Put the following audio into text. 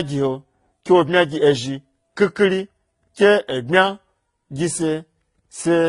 gi he, ke wo bmya gi ezhi ƙhikhiri ke ebmya gi se, se